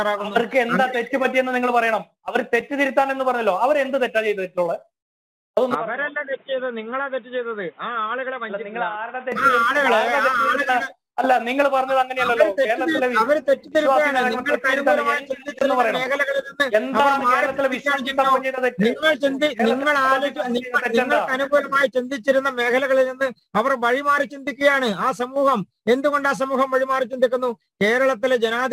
തയ്യാറാകുന്നു അവർക്ക് എന്താ തെറ്റ് പറ്റിയെന്ന് നിങ്ങൾ പറയണം അവർ തെറ്റ് തിരുത്താൻ എന്ന് പറഞ്ഞല്ലോ അവർ എന്ത് തെറ്റാ ചെയ്തിട്ടുള്ളത് അവരല്ല തെറ്റ് ചെയ്തത് നിങ്ങളാ തെറ്റ് ചെയ്തത് ആ ആളുകളെ നിങ്ങൾ ആളുകളെ അല്ല നിങ്ങൾ പറഞ്ഞത് അങ്ങനെയല്ലല്ലോ കേരളത്തിലെ എന്താണ് കേരളത്തിലെ വിശ്വാസം അനുകൂലമായി ചിന്തിച്ചിരുന്ന മേഖലകളിൽ നിന്ന് അവർ വഴിമാറി ചിന്തിക്കുകയാണ് ആ സമൂഹം എന്തുകൊണ്ട് ആ സമൂഹം വഴിമാറി ചിന്തിക്കുന്നു കേരളത്തിലെ ജനാധിപത്യ